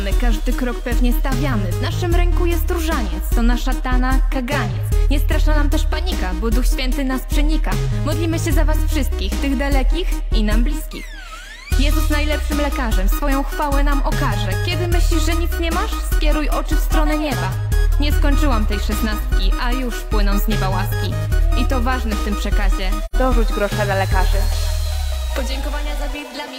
każdy krok pewnie stawiamy. W naszym ręku jest różaniec, to nasza tana kaganiec. Nie strasza nam też panika, bo Duch Święty nas przenika. Modlimy się za was wszystkich, tych dalekich i nam bliskich. Jezus najlepszym lekarzem swoją chwałę nam okaże. Kiedy myślisz, że nic nie masz, skieruj oczy w stronę nieba. Nie skończyłam tej szesnastki, a już płyną z nieba łaski. I to ważne w tym przekazie. Dorzuć grosza dla lekarzy. Podziękowania za bilet dla